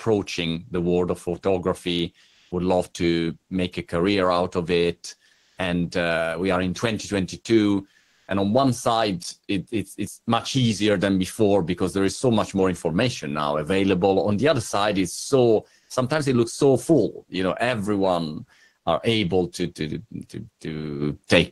approaching the world of photography would love to make a career out of it and uh, we are in 2022 and on one side it, it's, it's much easier than before because there is so much more information now available on the other side is so sometimes it looks so full you know everyone are able to to to, to take